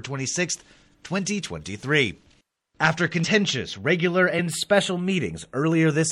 26th, 2023. After contentious regular and special meetings earlier this